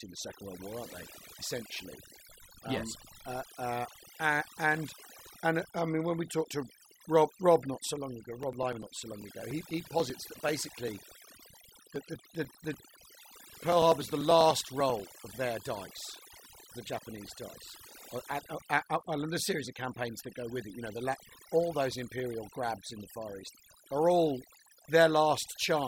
in the Second World War, aren't they? Essentially, um, yes. Uh, uh, and and I mean, when we talked to Rob, Rob not so long ago, Rob Lyman not so long ago, he, he posits that basically that the, the, the Pearl is the last roll of their dice, of the Japanese dice. And, a the series of campaigns that go with it, you know, the la- all those imperial grabs in the Far East are all their last chance